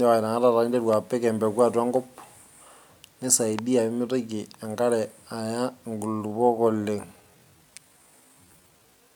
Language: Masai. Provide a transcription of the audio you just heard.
paa inakata taa interu apik empeku atua enkop nisaidiyia pemitoki enkare aya inkulupuok oleng.